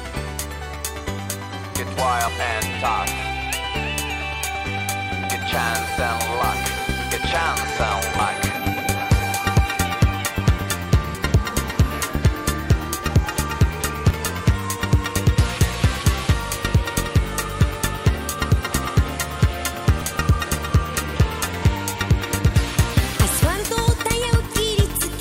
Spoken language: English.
Get wild and toss. Get chance